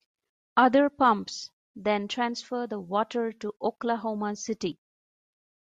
Other pumps then transfer the water to Oklahoma City.